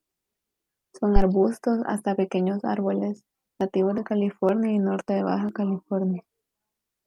Son arbustos hasta pequeños árboles, nativos de California y norte de Baja California.